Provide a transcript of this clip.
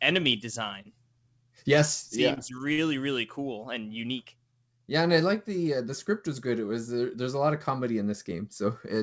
enemy design. Yes, seems yeah. really really cool and unique. Yeah, and I like the uh, the script was good. It was uh, there's a lot of comedy in this game, so it's